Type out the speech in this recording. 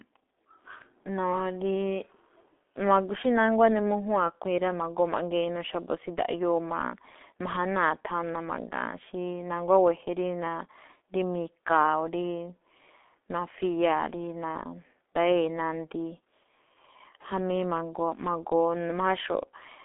rí xí nánguá eꞌne mújúun a̱kui̱i̱n rá. Ma̱goo ma̱ꞌgee̱ inuu xa̱bo̱ tsí ndaꞌyoo majanáa̱ thana ma̱ga̱a̱n xí na̱nguá wéje̱ rí mikaa̱, o rí nafiyaa̱ rí ndayée̱ nandi jamí magoo magoo mu̱ne̱ máján xo̱ꞌ.